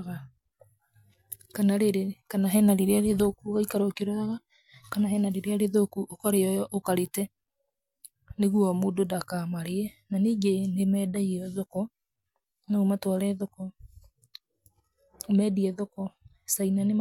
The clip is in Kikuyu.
aroraga kana rĩrĩ, kana hena rĩrĩa rĩthũku, ũgaikara ũkĩroraga kana hena rĩrĩa rĩthũkũ, ũkarĩoya ũkarĩte nĩguo mũndũ ndakamarĩe. Na ningĩ nĩ meendagio thoko, no ũmatware thoko, ũmeendie thoko. China